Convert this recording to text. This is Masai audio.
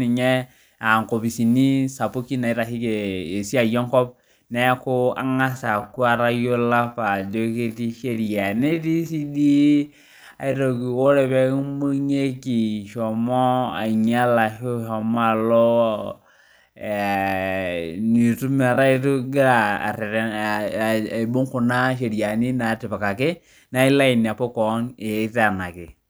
nkopisini sapukin naitasheki enkip netii si aitoki ore pekimbungieki ingira aretena aibung kuja sheriani natipikaki na ilo ainepu keon kiteenaki